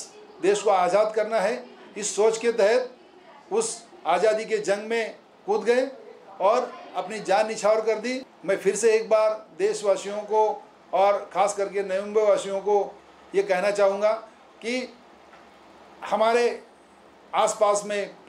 देश को आज़ाद करना है इस सोच के तहत उस आज़ादी के जंग में कूद गए और अपनी जान निछावर कर दी मैं फिर से एक बार देशवासियों को और ख़ास करके नए वासियों को ये कहना चाहूँगा कि हमारे आसपास में